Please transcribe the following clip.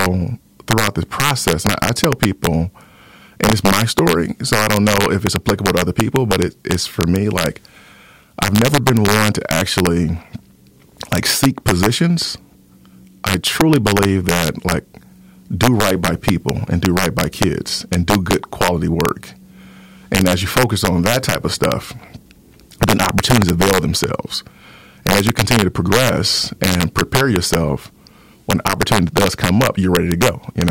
so throughout this process, and I, I, tell people, and it's my story, so I don't know if it's applicable to other people, but it, it's for me. Like, I've never been one to actually like seek positions. I truly believe that like do right by people and do right by kids and do good quality work. And as you focus on that type of stuff, then opportunities avail themselves. And as you continue to progress and prepare yourself, when opportunity does come up, you're ready to go, you